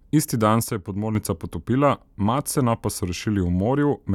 Isti dan se je podmornica potopila, Madsena pa so rešili v morju med